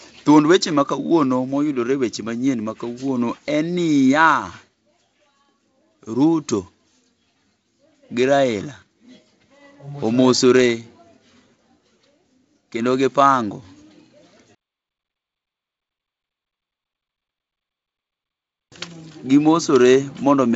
Thuond weche ma kawuono moyudore e weche manyien ma kawuono en niya! Ruto gi Raila omosore, kendo gipango. Gimosore mondo mi